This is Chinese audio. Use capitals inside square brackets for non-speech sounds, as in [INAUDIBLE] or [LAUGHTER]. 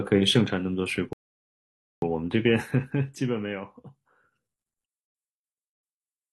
可以盛产那么多水果，我们这边 [LAUGHS] 基本没有。